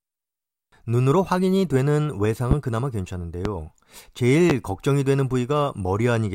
눈으로 확인이 되는 외상은 그나마 괜찮은데요. 제일 걱정이 되는 부위가 머리